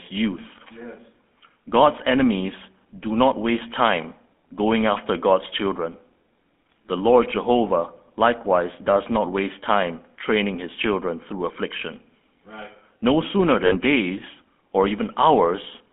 youth. Yes. God's enemies do not waste time going after God's children. The Lord Jehovah likewise does not waste time training his children through affliction. Right. No sooner than days or even hours